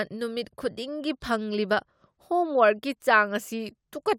ꯅꯨꯃꯤꯠ ꯈꯨꯗꯤꯡꯒꯤ ꯐꯪꯂꯤꯕ ꯍꯣꯝ ꯋꯥꯔꯛꯀꯤ ꯆꯥꯡ ꯑꯁꯤ ꯇꯨꯀꯠꯆꯩ